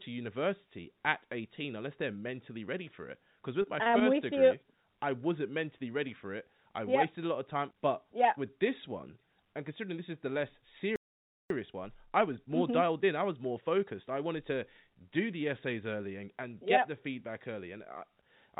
to university at 18 unless they're mentally ready for it because with my I'm first with degree you. I wasn't mentally ready for it. I yeah. wasted a lot of time. But yeah. with this one, and considering this is the less serious one, I was more mm-hmm. dialed in. I was more focused. I wanted to do the essays early and, and get yeah. the feedback early. And I,